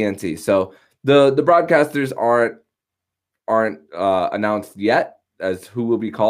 TNT. So the the broadcasters aren't aren't uh, announced yet as who will be calling